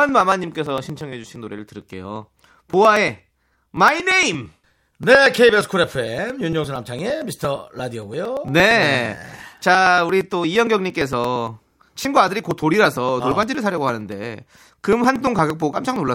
마마님께서 신청해주신 노래를 들을게요. 보아의 My Name. 네, KBS 쿨 FM 윤정수 남창의 미스터 라디오고요. 네. 네. 자, 우리 또 이현경님께서 친구 아들이 곧 돌이라서 돌반지를 아. 사려고 하는데 금한통 가격 보고 깜짝